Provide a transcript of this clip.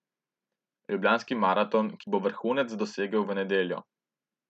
Ljubljanski maraton, ki bo vrhunec dosegel v nedeljo.